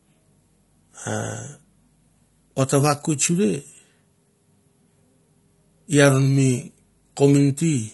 a otowa kwistsure iron mi community